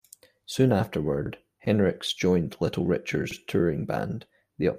Soon afterward, Hendrix joined Little Richard's touring band, the